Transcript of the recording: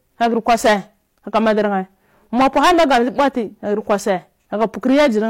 kagir kwasai kaka maɗarneh mapu ahanima gra. bizi bwati kagus pukwur yaji